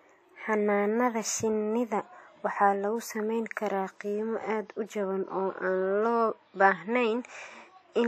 Xannaanada shinnida waxa lagu samayn karaa qiimo aad u jaban oo aan loo baahnayn in